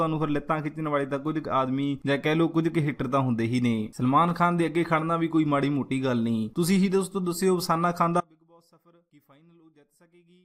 ਤੁਹਾਨੂੰ ਫਿਰ ਲੱਤਾਂ ਖਿੱਚਣ ਵਾਲੇ ਤਾਂ ਕੁਝ ਆਦਮੀ ਜਾਂ ਕਹਿ ਲਓ ਕੁਝ ਕੁ ਹਿੱਟਰ ਤਾਂ ਹੁੰਦੇ ਹੀ ਨੇ ਸਲਮਾਨ ਖਾਨ ਦੇ ਅੱਗੇ ਖੜਨਾ ਵੀ ਕੋਈ ਮਾੜੀ ਮੋਟੀ ਗੱਲ ਨਹੀਂ ਤੁਸੀਂ ਹੀ ਦੋਸਤੋ ਦੱਸਿਓ ਅਫਸਾਨਾ ਖਾਨ ਦਾ